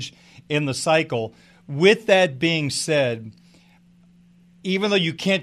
in the cycle. With that being said, even though you can't